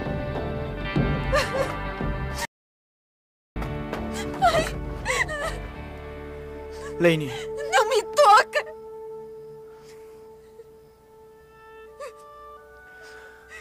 Pai! Lane! Não me toca!